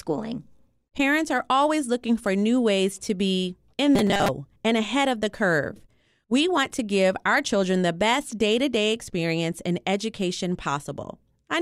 schooling. Parents are always looking for new ways to be in the know and ahead of the curve. We want to give our children the best day to day experience and education possible. I